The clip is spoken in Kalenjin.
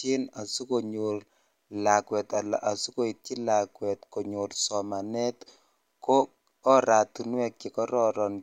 asikonyor lakwet ala asikoityi ala asikonyor lakwet somanet ko oratiwek chekororon